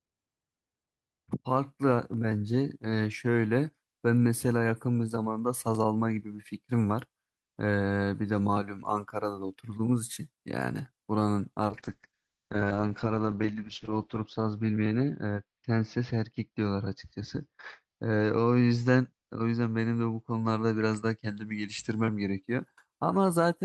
Farklı bence Ee, şöyle ben mesela yakın bir zamanda saz alma gibi bir fikrim var. Ee, bir de malum Ankara'da da oturduğumuz için yani buranın artık e, Ankara'da belli bir süre oturup saz bilmeyeni e, tenses erkek diyorlar açıkçası. Ee, o yüzden o yüzden benim de bu konularda biraz daha kendimi geliştirmem gerekiyor. Ama zaten